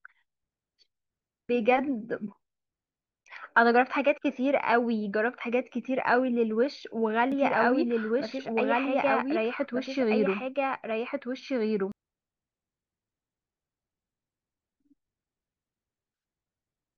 بجد أنا جربت حاجات كتير قوي جربت حاجات كتير قوي للوش وغالية قوي مفيش أي حاجة ريحت وشي غيره